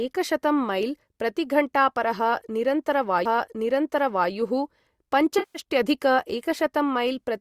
एकशतं मैल् प्रतिघण्टापरः निरन्तरवायुः, पञ्चषष्ट्यधिक एकशतं मैल्